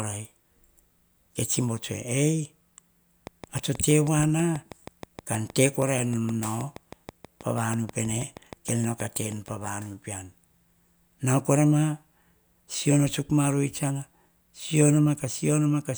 ei, ah tso tevoa na, kan te korai nom nau pavunu pene. Kene nau kah tenu ma pavauvu pean. Siono tsuk na ruene, kah sionoma kah sionoma kah